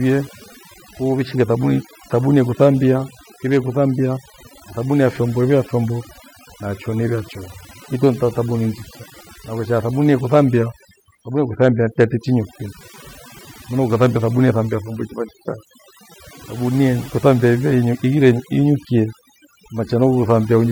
kiwie uwichike thabuni, thabuni ikuthambia hiwe kuthambia. Na thabuni ya vyombo iwe ya vyombo na ya chooni iwe ya chooni. Itho ndo thabuni njicha. Nakushea thabuni ikuthambia, thabuni ya kuthambia niteache chinyukia. Mono ukathambe thabuni yethambia vyombo chiva njichaa. Thabuni yei kuthambia ive inyu- ighire inyukie kimachano we uthambia unyukie